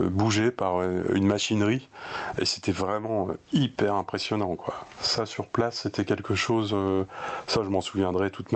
bougés par euh, une machinerie. Et c'était vraiment euh, hyper impressionnant, quoi. Ça, sur place, c'était quelque chose... euh, ça, je m'en souviendrai toute